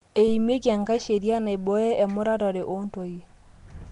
eimieki enkai sheria naibooyo emuratare oontoyie